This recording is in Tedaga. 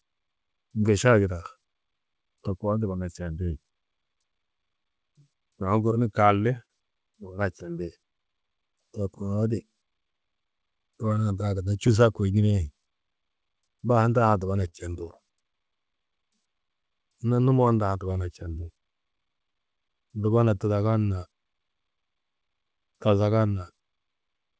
ŋgiša yida to koo dubana čendi, aũ guru ni kalli dubana čendi. To koo di dubana hundã gunna čûsa kôi nirĩ, ba hundã ha dubana čendú, anna numo hundaã dubana čendi. Dubana tudaga na, dazaga na,